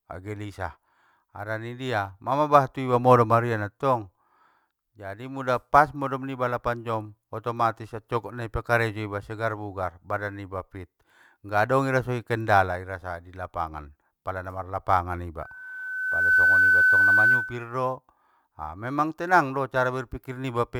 gelisah harani didia, ma mabahat tu iba modom arian attong, jadi mula pas modom niba lapan jom otomatis ancogot nai iba karejo iba segar bugar, badan niba fit, nggadong irasa kendala irasa ilapangan, pala namarlapangan iba. Pala songon iba tong namanyupir do a memang tenang do, cara marpikir niba pe